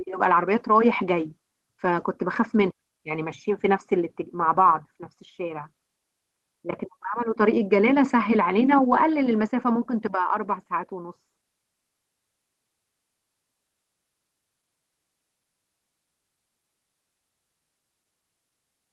بيبقى العربيات رايح جاي فكنت بخاف منها يعني ماشيين في نفس الاتج... مع بعض في نفس الشارع لكن هم عملوا طريق الجلالة سهل علينا وقلل المسافة ممكن تبقى أربع ساعات ونص